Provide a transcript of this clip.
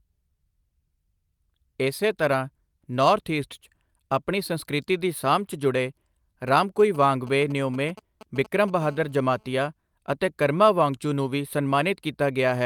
ਇਸੇ ਤਰ੍ਹਾਂ North East 'ਚ ਆਪਣੀ ਸੰਸਕ੍ਰਿਤੀ ਦੀ ਸਾਂਭ 'ਚ ਜੁੜੇ ਰਾਮਕੁਈਵਾਂਗਬੇ ਨਿਓਮੇ, ਬਿਕਰਮ ਬਹਾਦਰ ਜਮਾਤੀਆ ਅਤੇ ਕਰਮਾ ਵਾਂਗਚੂ ਨੂੰ ਵੀ ਸਨਮਾਨਿਤ ਕੀਤਾ ਗਿਆ